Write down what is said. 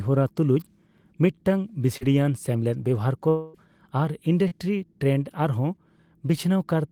ᱦᱚᱨᱟ ᱛᱩᱞᱩᱡ ᱢᱤᱫ ᱴᱟᱝ ᱵᱤᱥᱲᱤᱭᱟᱱ ᱥᱮᱢᱞᱮᱫ ᱵᱮᱣᱦᱟᱨ ᱟᱨ ᱤᱱᱰᱟᱥᱴᱨᱤ ᱴᱨᱮᱱᱰ ᱟᱨᱦᱚᱸ ᱵᱤᱪᱷᱱᱟᱹᱣ ᱠᱟᱨᱛᱮ